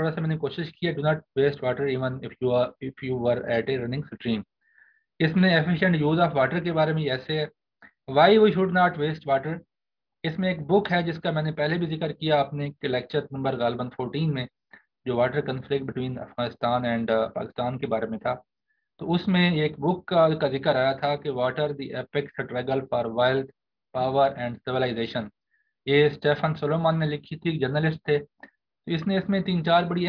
थोड़ा सा मैंने कोशिश की है do not waste water even if you are if you were at a running stream इसमें एफिशिएंट यूज ऑफ वाटर के बारे में ऐसे है why we should not waste water इसमें एक बुक है जिसका मैंने पहले भी जिक्र किया आपने कि लेक्चर नंबर गालबन फोर्टीन में जो water conflict between Afghanistan and Pakistan के बारे में था तो उसमें एक बुक का, का जिक्र आया था कि water the for wealth power and civilisation ये स्टेफन सोलोमान ने लिखी थी जर्नलिस्ट थे तो इसने इसमें तीन चार बड़ी